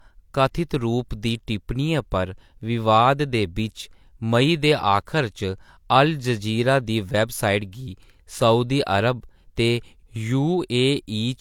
कथत रूप दी टिप्पणियें पर विवाद दे बिच्च मेई दे आखर च अल जज़ीरा दी वैबसाइट गी सऊदी अरब ते यू. ए. ई.